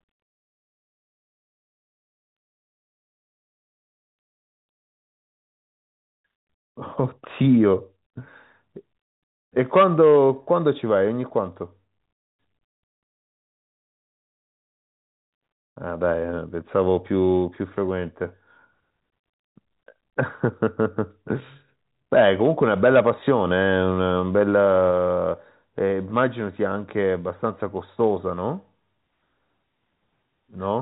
ah. Oddio! E quando, quando ci vai? Ogni quanto? Ah, dai, eh, pensavo più più frequente. Beh, comunque una bella passione, eh, una bella... eh, eh, immagino sia anche abbastanza costosa, no? No?